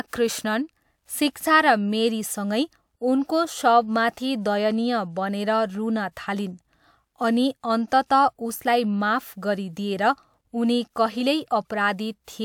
कृष्णन, शिक्षा र मेरीसँगै उनको शवमाथि दयनीय बनेर रुन थालिन् अनि अन्ततः उसलाई माफ गरिदिेएर उनी कहिल्यै अपराधी